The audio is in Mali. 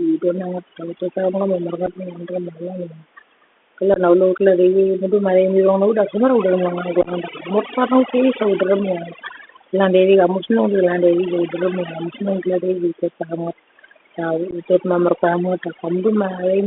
don necha nget duk ut tet pachem kama mar nget ngia drem a chlan a klan a chule ut klan de ithit mudu ma themi thong necha ut bes mamar ut necha thek macha guchang daka morta necha ut ta thit sa ut drem ia klan de ithit cha museng de chlan da ithit da ut drem cha museng de chlan de ithit da ut tet pachenget. Da ut tet mamar pachem nget. Daka mudu ma